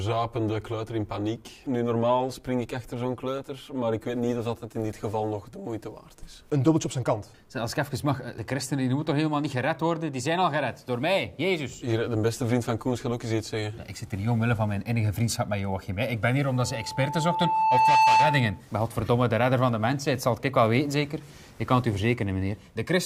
verzapende kleuter in paniek. Nu, normaal spring ik achter zo'n kleuter, maar ik weet niet of dat het in dit geval nog de moeite waard is. Een dubbeltje op zijn kant. Als ik even mag, eh, de christenen die moeten toch helemaal niet gered worden? Die zijn al gered, door mij, Jezus. Hier, de beste vriend van Koens gaat ook eens iets zeggen. Ja, ik zit hier niet omwille van mijn enige vriendschap met Joachim. Hè. Ik ben hier omdat ze experten zochten op vlak van reddingen. Maar godverdomme, de redder van de Het zal het ik wel weten, zeker. Ik kan het u verzekeren, meneer. De